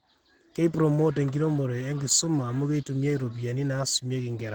keipromote enkiremore enkisuma amu ketumieki ropiyani naisumieki nkera